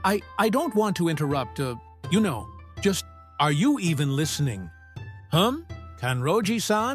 I, I don't want to interrupt, uh, you know, just, are you even listening? Hum? Kanroji-san,